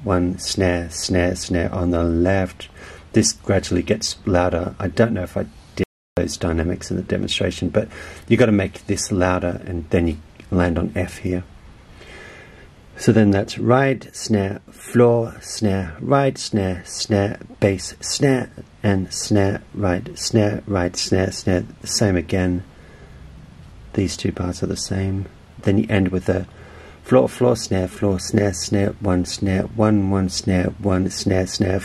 one snare, snare, snare on the left. This gradually gets louder. I don't know if I did those dynamics in the demonstration, but you've got to make this louder and then you land on F here. So then that's ride, snare, floor, snare, ride, snare, snare, bass, snare, and snare, ride, snare, ride, snare, snare, the same again. These two parts are the same. Then you end with a floor, floor, snare, floor, snare, snare, one, snare, one, one, snare, one, snare, snare,